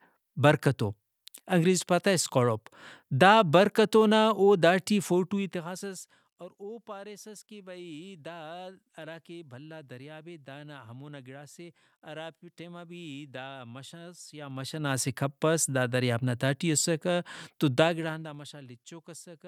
برکتو انگریزی ٹی پارہ تہ (English)دا برکتو نا او داٹی فوٹو ئے تخاسس اور او پاریسس کہ بھئی دا ہراکہ بھلا دریابے دانا ہمونا گڑاسے ہرا ٹائما بھی دا مش ئس یا مش ئنا اسہ کھپ ئس دا دریاب نا تہٹی اسکہ تو دا گڑا ہندا مَش آ لچوک اسکہ